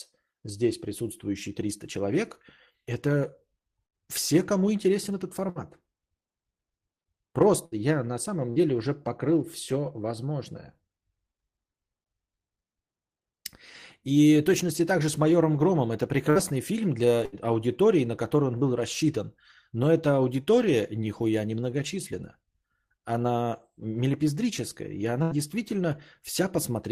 здесь присутствующие 300 человек, это все, кому интересен этот формат. Просто я на самом деле уже покрыл все возможное. И точности также с «Майором Громом». Это прекрасный фильм для аудитории, на которую он был рассчитан. Но эта аудитория нихуя не многочисленна. Она мелепиздрическая, и она действительно вся посмотрела